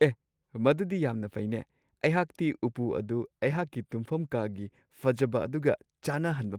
ꯑꯦ ꯃꯗꯨꯗꯤ ꯌꯥꯝꯅ ꯐꯩꯅꯦ ! ꯑꯩꯍꯥꯛꯇꯤ ꯎꯄꯨ ꯑꯗꯨ ꯑꯩꯍꯥꯛꯀꯤ ꯇꯨꯝꯐꯝ ꯀꯥꯒꯤ ꯐꯖꯕ ꯑꯗꯨꯒ ꯆꯥꯟꯅꯍꯟꯕ